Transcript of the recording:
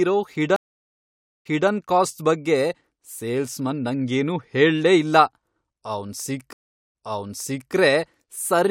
hidden costs ಬಗ್ಗೆ salesman ನಂಗೇನೂ ಹೇಳ್ಲೆ ಇಲ್ಲ, ಅವ್ನ್ ಸಿಕ್ರೆ